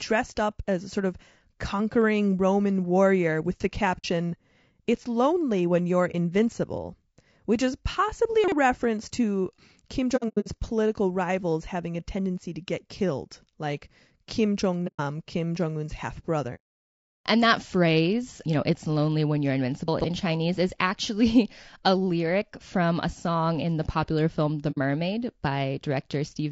dressed up as a sort of conquering Roman warrior with the caption, "It's lonely when you're invincible," which is possibly a reference to Kim Jong Un's political rivals having a tendency to get killed, like Kim Jong Nam, Kim Jong Un's half brother. And that phrase, you know, it's lonely when you're invincible in Chinese, is actually a lyric from a song in the popular film The Mermaid by director Stephen